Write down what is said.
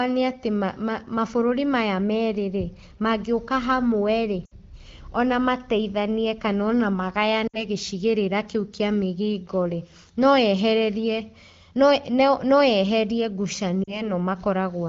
nĩ atĩ ma ma mabũrũri maya merĩrĩ, mangĩũka hamwerĩ, ona mateithanie kana ona magayane gĩcigĩrĩra kĩu kĩa migingorĩ, no ehererie no yeherie ngucanio ĩno makoragwo